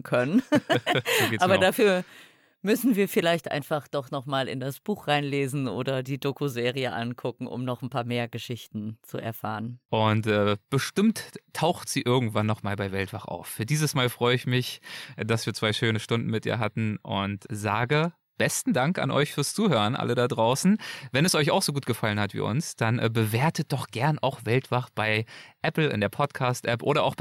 können. so Aber dafür müssen wir vielleicht einfach doch nochmal in das Buch reinlesen oder die Dokuserie angucken, um noch ein paar mehr Geschichten zu erfahren. Und äh, bestimmt taucht sie irgendwann nochmal bei Weltwach auf. Für dieses Mal freue ich mich, dass wir zwei schöne Stunden mit ihr hatten und sage besten Dank an euch fürs Zuhören, alle da draußen. Wenn es euch auch so gut gefallen hat wie uns, dann äh, bewertet doch gern auch Weltwach bei Apple in der Podcast-App oder auch